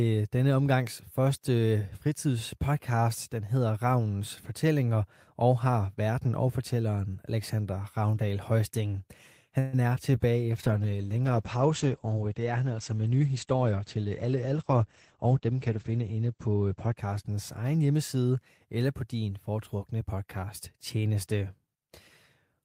det denne omgangs første øh, fritidspodcast. Den hedder Ravnens Fortællinger og har verden og fortælleren Alexander Ravndal Højsting. Han er tilbage efter en øh, længere pause, og øh, det er han altså med nye historier til alle aldre, og dem kan du finde inde på podcastens egen hjemmeside eller på din foretrukne podcast tjeneste.